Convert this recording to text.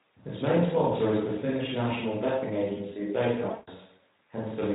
Its main sponsor is the Finnish national betting agency Veikkaus, hence the